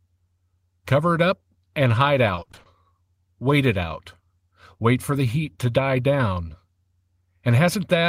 Cover it up and hide out. Wait it out. Wait for the heat to die down. And hasn't that